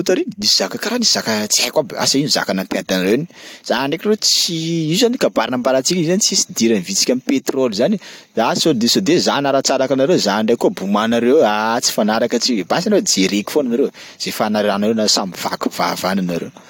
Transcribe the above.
tary iny nisy zaka karaha nisy zaka tsy haiko aby asa ino zaka nampiady anareo iny, za ndraiky leroa tsy io zany kabary nambarantsika io zany tsisy idiran'ny vitsika am'petrôly zany e, za sao de sao de za hanaratsaraka anareo za ndray koa bomanareo eo. Aah tsy fanaraka antsika basy anao jereko foana nareo, zay fanarahanareo na samby vaky vava any anareo.